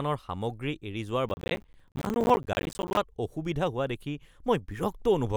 সামগ্ৰী এৰি যোৱাৰ বাবে মানুহৰ গাড়ী চলোৱাত অসুবিধা হোৱা দেখি মই বিৰক্ত অনুভৱ